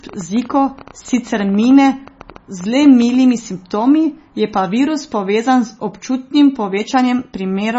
z Ziko sicer mine z le milimi simptomi, je pa virus povezan z občutnim povečanjem primerov